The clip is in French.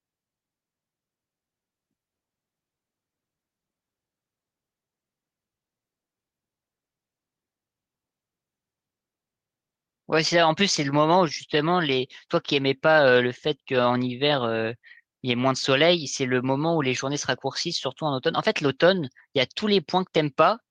Ouais, c'est ça. en plus c'est le moment où justement les toi qui aimais pas euh, le fait qu'en hiver euh, il y ait moins de soleil, c'est le moment où les journées se raccourcissent, surtout en automne. En fait, l'automne, il y a tous les points que t'aimes pas.